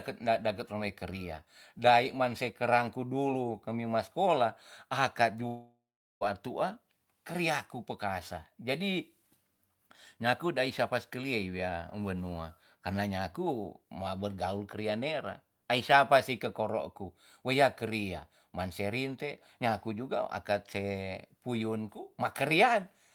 daket da- daket rumae keria dai masi kerang ku dulu kami ma skola ha kat tu'a tu'a keria ku pekasa jadi nyaku dai sia pa skiliyei wea um wenua karena nyaku ma bergaul kria nera ai sia pa si ke koro ku weya keria man se rinte nyaku juga akat se puyun ku maka ria'an.